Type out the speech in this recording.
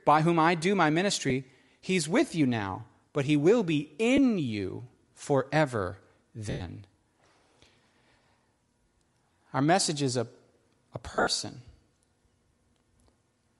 by whom I do my ministry, he's with you now, but he will be in you forever then. Our message is a, a person.